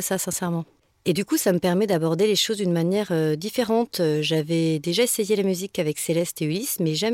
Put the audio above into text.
ça, sincèrement. Et du coup, ça me permet d'aborder les choses d'une manière euh, différente. Euh, j'avais déjà essayé la musique avec Céleste et Ulysse, mais jamais